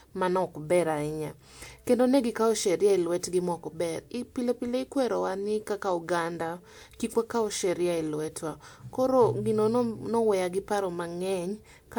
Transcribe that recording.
manokber ahinya. Kend negikao sheria e lwetgi mokber. I pilepile ikwerowa ni kaka oganda kik wakau sheria e lwetwa. Koro gino nom noweya gi paro mang'eny